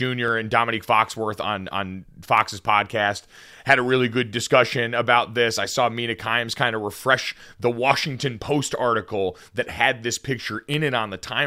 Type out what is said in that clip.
Jr. and Dominique Foxworth on on Fox's podcast had a really good discussion about this. I saw Mina Kimes kind of refresh the Washington Post article that had this picture in it on the